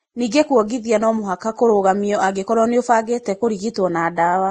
Ningĩ kũongithia no mũhaka kũrũgamio angĩkorũo nĩ ũbangĩte kũrigitwo na ndawa.